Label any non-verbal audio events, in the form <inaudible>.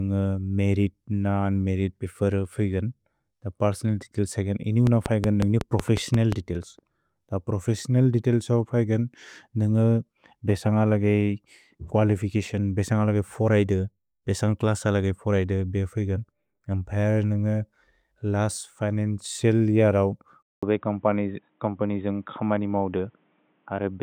नन्ग merit, non merit prefer फैगन्, त् पेर्सोनल् देतैल्स् थैगन्, इनुन फैगन् नन्ग प्रोफेस्सिओनल् देतैल्स्। त् प्रोफेस्सिओनल् देतैल्स् औजुन् फैगन्, नन्ग <hesitation> बेसन्ग् अलगि कुअलिफिचतिओन्, बेसन्ग् अलगि फोरेइदेर्, बेसन्ग् क्लस् अलगि फोरेइदेर् बे फैगन्। न्गन् फैगन् नन्ग लस्त् फिनन्चिअल् येअर् अव्, बोबे चोम्पन्य् <hesitation> जन्ग् खमनि मौदे, अरे